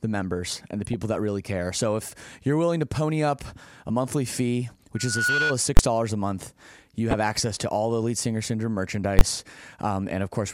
the members and the people that really care. So if you're willing to pony up a monthly fee, which is as little as $6 a month, you have access to all the Lead Singer Syndrome merchandise. Um, and of course,